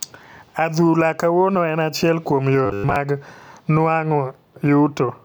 Adhula kawuono en achiel kuom yore mag nwang'o yuto.